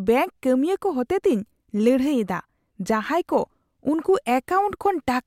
bank ᱠᱟᱹᱢᱤᱭᱟᱹ ᱠᱚ ᱦᱚᱛᱮᱛᱮᱧ ᱞᱟᱹᱲᱦᱟᱹᱭ ᱮᱫᱟ ᱡᱟᱦᱟᱸᱭ ᱠᱚ ᱩᱠᱩ ᱮᱠᱟᱣᱩᱱᱴ ᱠᱷᱚᱱ ᱴᱟᱠᱟ